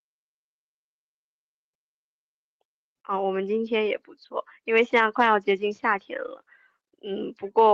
啊，我们今天也不错，因为现在快要接近夏天了。嗯，不过